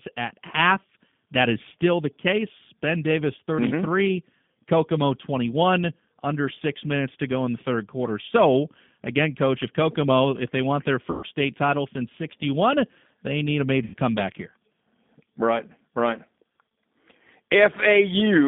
at half. That is still the case. Ben Davis 33, mm-hmm. Kokomo 21 under six minutes to go in the third quarter. So, again, coach, if Kokomo, if they want their first state title since 61, they need a major comeback here. Right, right. FAU